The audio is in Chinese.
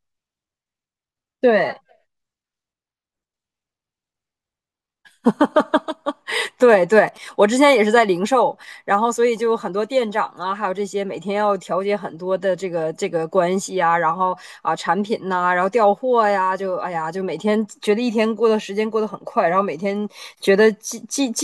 对，对对，我之前也是在零售，然后所以就很多店长啊，还有这些每天要调节很多的这个这个关系啊，然后啊产品呐、然后调货呀，就哎呀，就每天觉得一天过的时间过得很快，然后每天觉得鸡鸡鸡